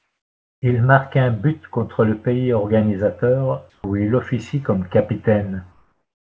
Il marque un but contre le pays organisateur, où il officie comme capitaine.